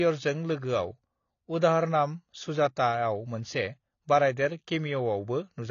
वारियरजों लोगोआव """"उदाहारनम सुजाता"""" आव मोनसे बारायदेर केमिअआवबो